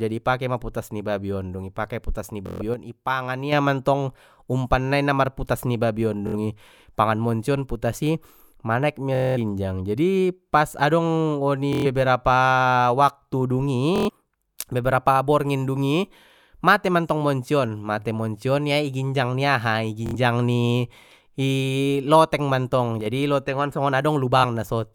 jadi i pake ma putas ni babi on dung ipake putas ni babi on ipangan ia mantong umpan nai na marputas ni babi on dungi i pangan monci on putas i manaek mia ginjang jadi pas adong oni beberapa waktu dungi beberapa borngin dungi mate mantong monci on mate monci on ia i ginjang ni aha i ginjang ni loteng mantong jadi loteng on songon adong lubangna sotik